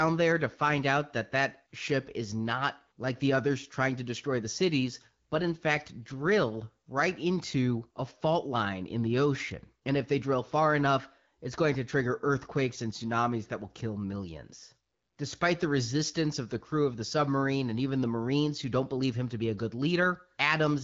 down there to find out that that ship is not like the others trying to destroy the cities, but in fact drill right into a fault line in the ocean. And if they drill far enough, it's going to trigger earthquakes and tsunamis that will kill millions. Despite the resistance of the crew of the submarine and even the Marines who don't believe him to be a good leader, Adams